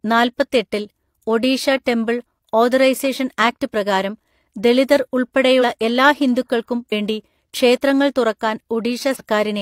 Odisha temple authorisation act പ്രകാരം ദലിതർ ഉൾപ്പെടെയുള്ള എല്ലാ ഹിന്ദുക്കൾക്കും വേണ്ടി ക്ഷേത്രങ്ങൾ തുറക്കാൻ ഒഡീഷ സർക്കാരിനെ